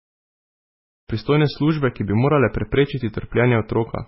se je, kaj so počele pristojne službe, ki bi morale preprečiti trpljenje otroka.